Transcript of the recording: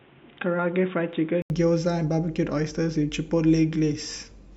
Karaage Fried Chicken Gyoza and Barbecued Oysters with Chipotle Glaze